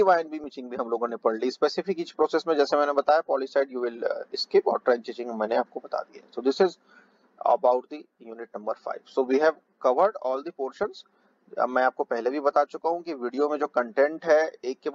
ion भी मिचिंग भी हम लोगों ने पढ़ ली स्पेसिफिक इच प्रोसेस में जैसे मैंने बताया पॉलीसाइड यू विल स्किप और ट्रेंचिंग मैंने आपको बता दिया so this is about the unit number 5 so we have covered all the portions अब मैं आपको पहले भी बता चुका हूं कि वीडियो में जो कंटेंट है एक के